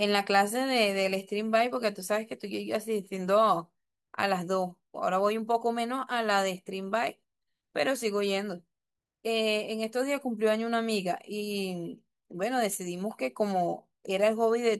en la clase de, del stream by, porque tú sabes que estoy yo asistiendo a las dos, ahora voy un poco menos a la de stream by, pero sigo yendo eh, en estos días cumplió año una amiga y bueno, decidimos que como era el hobby de